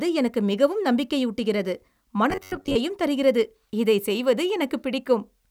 எனக்கு மிகவும் நம்பிக்கையூட்டுகிறது மனதிருப்தியையும் தருகிறது. இதை செய்வது எனக்கு பிடிக்கும்.